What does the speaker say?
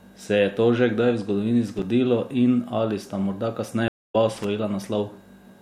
Se je to že kdaj v zgodovini zgodilo in ali sta morda kasneje oba osvojila naslov?